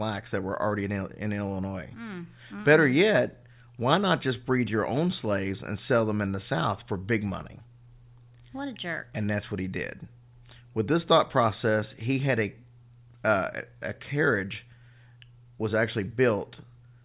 blacks that were already in, in Illinois? Mm, mm-hmm. Better yet, why not just breed your own slaves and sell them in the South for big money? What a jerk. And that's what he did. With this thought process, he had a uh, a carriage was actually built